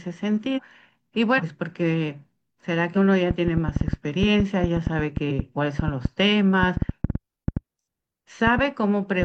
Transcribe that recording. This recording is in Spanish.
ese sentido. Y bueno, pues porque será uno ya tiene más experiencia, ya sabe que, cuáles son los temas, sabe cómo